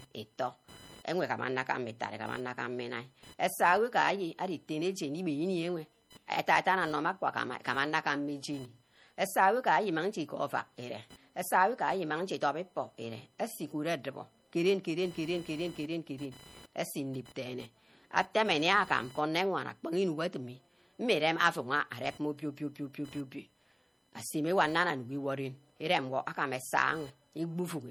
itat igama onor agama inine eseh wor gaje ari tene eje nmi bini enwe adah mmeh jem eseh wor nje imang wor igear ovack ire, eseh nje imang wor idup ibor ire eseh igod edubor gee ren gee ren gee ren eseh inep denne atemeh ini agam ko ane-wana kpa inck adim, mmi rem auugha arep mmeh aboi-bio obio-obio obio-bio abay mmeh anor amagi anuck wor gee ren irem wor agena aseh igba ivugi